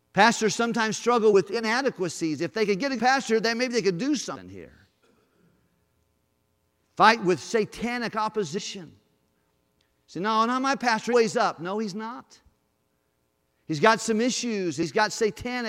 Pastors sometimes struggle with inadequacies. If they could get a pastor, then maybe they could do something here. Fight with satanic opposition. Say, no, not my pastor. always up. No, he's not. He's got some issues and he's got satanic